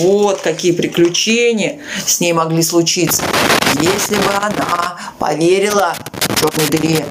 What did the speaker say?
Вот какие приключения с ней могли случиться, если бы она поверила черной дыре,